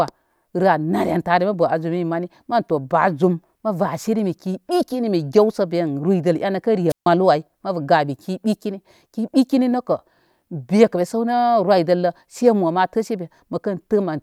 rə anare tare mə bə azumi mani mən to ba zum mə vasiri miki ɓikini mi gew sə be ruydəl enə kə re malu ay mabu gadə ki ɓikini ki bikini nəkə bekə mi səwnə roydəllə sai mo ma təsebe məkən tə man